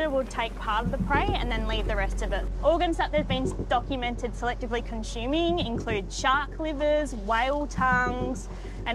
will take part of the prey and then leave the rest of it. Organs that they've been documented selectively consuming include shark livers, whale tongues, and